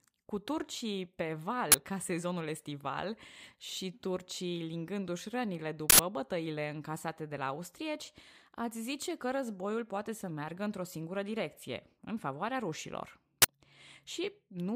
Cu turcii pe val ca sezonul estival și turcii lingându-și rănile după bătăile încasate de la austrieci, ați zice că războiul poate să meargă într-o singură direcție, în favoarea rușilor. Și nu